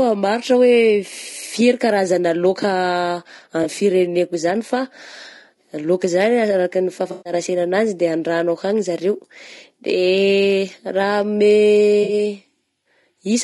hamaritra hoe firy karazagna lôka amy fireneko izany fa lôka zany araka ny fahafantaransena ananjy de an-drano akagny zareo, de raha hanome isa